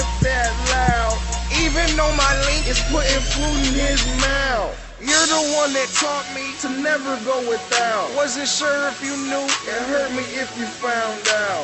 that loud? Even though my link is putting food in his mouth. You're the one that taught me to never go without. Wasn't sure if you knew, it hurt me if you found out.